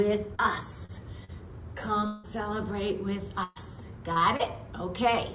with us. Come celebrate with us. Got it? Okay.